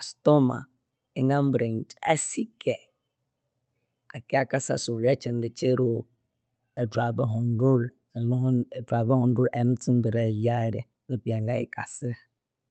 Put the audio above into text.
kasithoma ingamubwirindi asike akibya akasyasubulha ekyindi kyiro ithwabirihundulha emihu emitsumbire eyalya nibyanga bikasiha